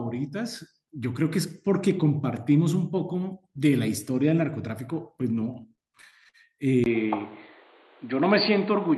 favoritas, yo creo que es porque compartimos un poco de la historia del narcotráfico, pues no. eh, yo no me siento orgulloso de que